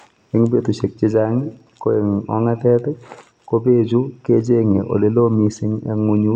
Eng betusiek che chang eng ongatet kobeechu kechenge eng ole loo missing eng ngunyut.